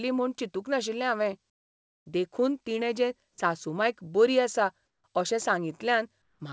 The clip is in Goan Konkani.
म्हूण चिंतूक नाशिल्लें हांवें, देखून तिणें जे सासूमांयक बरी आसा अशें सांगितल्यान